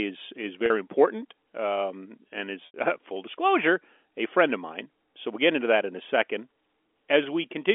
is is very important um, and is uh, full disclosure a friend of mine. So we'll get into that in a second. As we continue